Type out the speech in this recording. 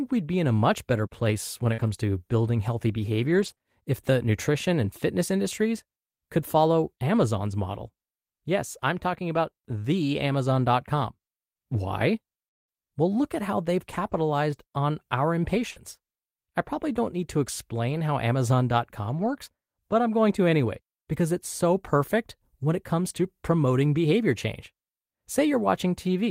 think we'd be in a much better place when it comes to building healthy behaviors if the nutrition and fitness industries could follow Amazon's model. Yes, I'm talking about theamazon.com. Why? Well, look at how they've capitalized on our impatience. I probably don't need to explain how Amazon.com works, but I'm going to anyway, because it's so perfect when it comes to promoting behavior change. Say you're watching TV